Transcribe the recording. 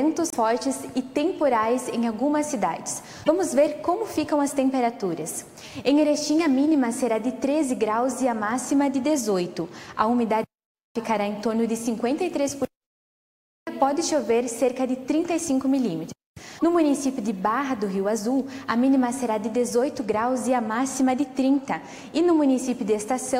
ventos fortes e temporais em algumas cidades. Vamos ver como ficam as temperaturas. Em Erechim, a mínima será de 13 graus e a máxima de 18. A umidade ficará em torno de 53% pode chover cerca de 35 milímetros. No município de Barra do Rio Azul, a mínima será de 18 graus e a máxima de 30. E no município de Estação,